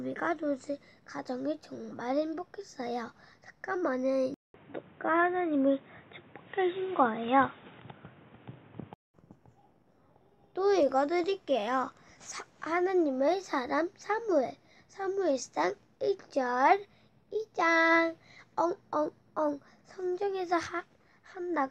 나오미가 노지 가정이 정말 행복했어요. 잠깐만에 있는 녹가 하나님을 축복하신 거예요. 또 읽어드릴게요. 사, 하나님의 사람 사무엘 사무엘상 1절 2장 엉엉엉 성경에서 하, 한나가